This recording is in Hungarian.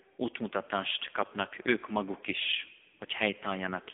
útmutatást kapnak ők maguk is, hogy helytálljanak